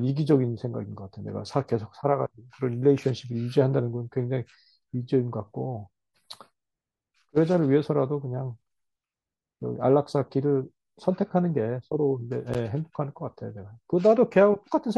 이기적인 생각인 것 같아. 내가 사, 계속 살아가지고 그런 릴레이션십을 유지한다는 건 굉장히 이기적인 것 같고 그 여자를 위해서라도 그냥 여기 안락사 길을 선택하는 게 서로 이제, 예, 행복할 것 같아. 내가 그 나도 걔하고 똑같은